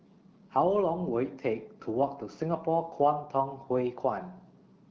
How Long Will IT Take to Walk to Singapore Kwangtung Hui Kuan